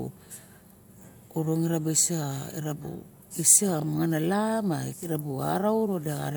orung i rabu sing ela kisik lama erabuaraut arixen